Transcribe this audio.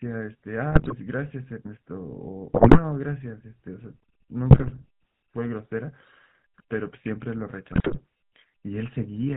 decía, este, ah, pues gracias, Ernesto, o, o no, gracias, este, o sea, nunca fu- fue grosera, pero pues, siempre lo rechazó, y él seguía